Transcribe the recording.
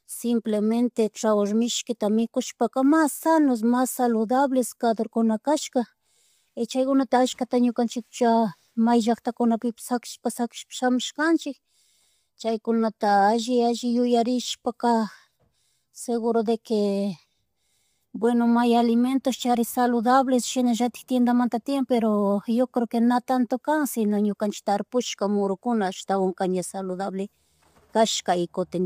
simplemente tzawar mishkita mikushpaka mas sanos, mas saludables kadurkunakashka y chaygunata ashkata ñukanchicha may llacktakunapipis saquishpa, saquishpa samushkanchik, chaykunata alli, alli yuyarishpa ka, seguro de que bueno may alimentos chari saludable, shinallatik tiendamanta tian, pero yo creo na tanto kan sino ñukanchik tarpushka murukuna ashtawanka ña saludable, kashka y kuten